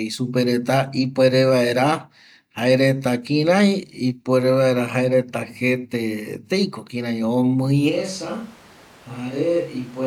jei supereta ipuere vaera jaereta kirai ipuere vaera ketƚeteiko kirai omƚiesa jare ipuere